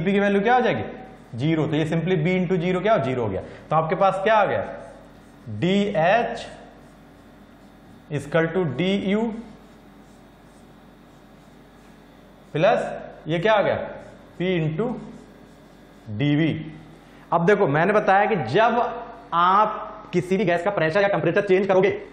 DP की value क्या हो जाएगी जीरो तो ये सिंपली बी इंटू जीरो क्या हो जीरो हो गया तो आपके पास क्या आ गया D H equal to D U plus ये क्या आ गया पी इंटू डी अब देखो मैंने बताया कि जब आप किसी भी गैस का प्रेशर या टेम्परेचर चेंज करोगे